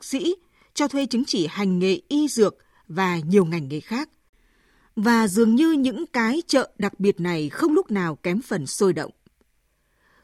sĩ, cho thuê chứng chỉ hành nghề y dược và nhiều ngành nghề khác. Và dường như những cái chợ đặc biệt này không lúc nào kém phần sôi động.